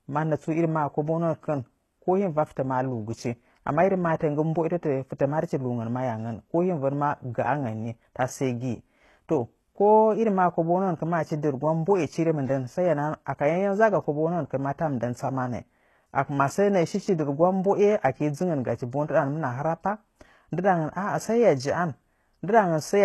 ko hii mɨ va fɨtə maa luugɨchi. Amma irin mahyaa nggɨ mbommboetə təə ko mi mɨ va fɨtə maa tɨchi luungən, ko hii mɨ vənmaa tasə səə giiyi. To ko irin mahyaa kobounəngən maa achi dɨ rugwa mbomboe rii, aka yayam za'agachi manyaa kobotə maa ta mɨndən tsamanɨ. Ma səə nəə shi dɨ rugwa mbominboe yi akii dzɨngən gachi. Ndɨɗangən səə